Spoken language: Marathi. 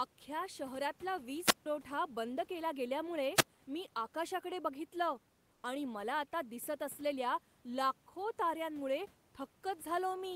अख्ख्या शहरातला वीजपुरवठा बंद केला गेल्यामुळे मी आकाशाकडे बघितलं आणि मला आता दिसत असलेल्या लाखो ताऱ्यांमुळे थक्कच झालो मी!